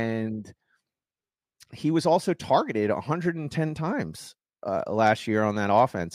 and he was also targeted 110 times uh, last year on that offense.